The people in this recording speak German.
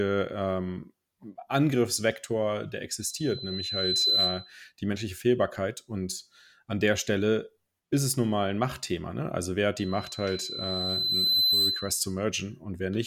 ähm, Angriffsvektor, der existiert, nämlich halt äh, die menschliche Fehlbarkeit. Und an der Stelle ist es nun mal ein Machtthema. Ne? Also wer hat die Macht halt, äh, einen Pull Request zu mergen und wer nicht?